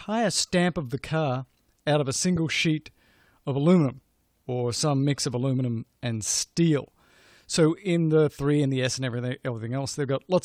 entire stamp of the car out of a single sheet of aluminum or some mix of aluminum and steel. So in the 3 and the S and everything everything else, they've got lots